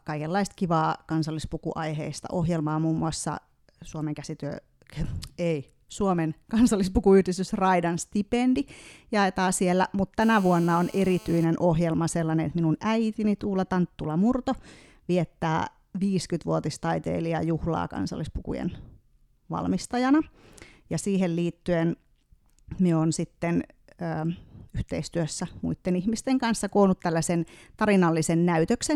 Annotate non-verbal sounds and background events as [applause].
kaikenlaista kivaa kansallispukuaiheista ohjelmaa muun muassa Suomen käsityö, [laughs] ei, Suomen kansallispukuyhdistys Raidan stipendi jaetaan siellä, mutta tänä vuonna on erityinen ohjelma sellainen, että minun äitini Tuula Tanttula Murto viettää 50 vuotistaiteilija juhlaa kansallispukujen valmistajana. Ja siihen liittyen me on sitten ö, yhteistyössä muiden ihmisten kanssa koonnut tällaisen tarinallisen näytöksen,